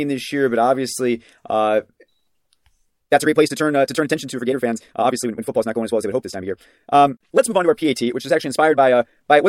this year, but obviously uh, that's a great place to turn uh, to turn attention to for Gator fans. Uh, obviously, when when football is not going as well as they would hope this time of year. Um, let's move on to our PAT, which is actually inspired by uh, by what's